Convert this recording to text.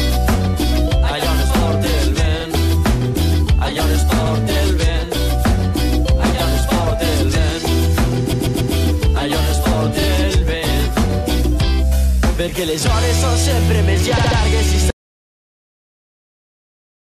allà on es porta el vent, allà on es porta el vent, allà on es porta el vent, allà on es porta el vent. Perquè les hores són sempre més llargues si estàs